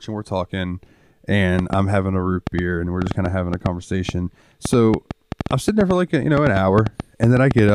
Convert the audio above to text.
and we're talking, and I'm having a root beer and we're just kind of having a conversation. So I'm sitting there for like a, you know an hour, and then I get